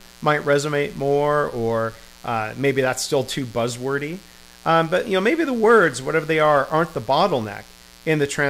might resonate more, or uh, maybe that's still too buzzwordy. Um, but you know, maybe the words, whatever they are, aren't the bottleneck in the